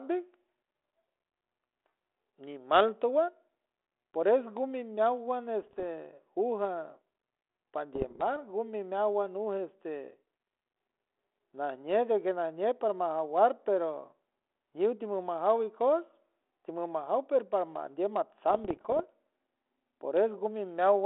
bi ñimal toan por es gumi meawan este uj a pandiemar gumi meawan uj este, najñe segue najñe parma jawar pero ñu timi majaw ikos, timi majaw per par mandiem matsam ikos por es gumi meawan